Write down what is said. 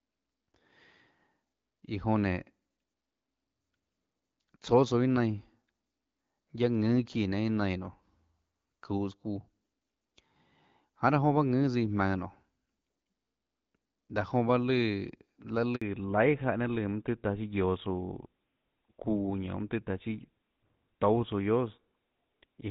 lùã mønâ taã siâ guioå tsouã çuuã ñanã oå mønã tøê taã siâ toúâ tsouã guiohàs iã